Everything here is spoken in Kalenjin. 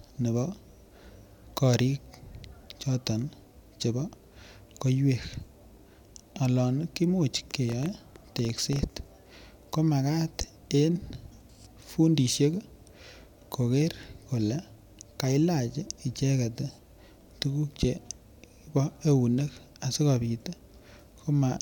nebo korik choton chebo koiywek alan kimuch keyoe tekset ko makat en fundishek koger kole kaimuch icheget ii tuguk chebo eunek asikopit ii koma